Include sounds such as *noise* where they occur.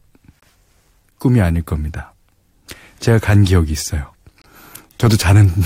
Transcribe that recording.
꿈이 아닐 겁니다. 제가 간 기억이 있어요. 저도 자는 *laughs*